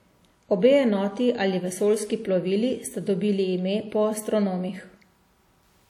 Obe enoti ali vesoljski plovili sta dobili ime po astronomih.